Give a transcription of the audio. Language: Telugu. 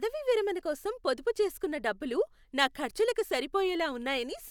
పదవీ విరమణ కోసం పొదుపు చేస్కున్న డబ్బులు నా ఖర్చులకు సరిపోయేలా ఉన్నాయని